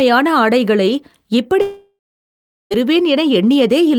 ஆடைகளை இப்படி பெறுவேன் என எண்ணியதேயில்லை.